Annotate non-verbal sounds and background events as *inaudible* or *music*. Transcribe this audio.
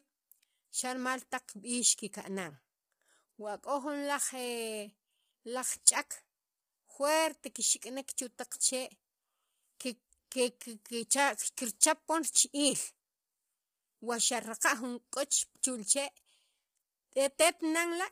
xa rimal taq b'iix kikanan wa k'o jun laj *hesitation* ch'ak juert kixik'inek chu' taq chee' kiki kir kirchak pon richib'il wa xa' raqa' jun jun k'och chu' chee' tet nan la'